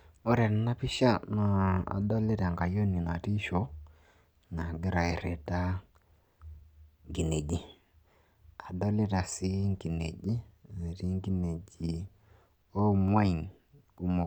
ore ena pisha naa adolita enkayioni natii shoo nagira airita inkineji, etii nkineji oomuai kumok,